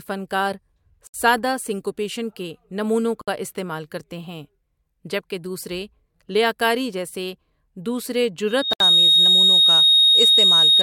فنکار سادہ سنکوپیشن کے نمونوں کا استعمال کرتے ہیں جبکہ دوسرے لیاکاری جیسے دوسرے جراؑت آمیز نمونوں کا استعمال